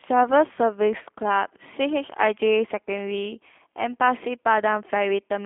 Civil Service Club C H I J Secondary and Pasir Ferry